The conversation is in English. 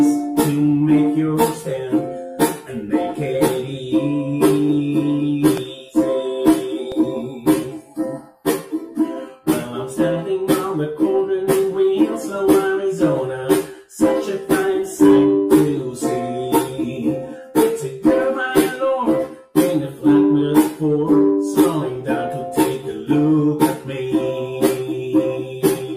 you stand and make it easy.